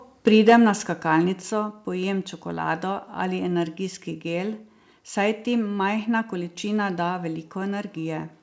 pridem na skakalnico, pojem čokolado ali energijski gel, saj ti majhna količina da veliko energije.